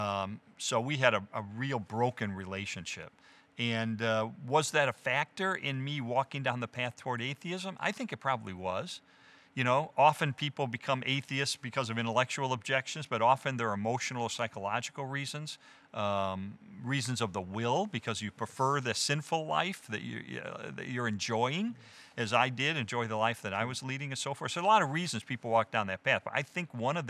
Um, so we had a, a real broken relationship. And uh, was that a factor in me walking down the path toward atheism? I think it probably was. You know, often people become atheists because of intellectual objections, but often there are emotional or psychological reasons, um, reasons of the will, because you prefer the sinful life that, you, uh, that you're enjoying, as I did, enjoy the life that I was leading, and so forth. So, a lot of reasons people walk down that path. But I think one of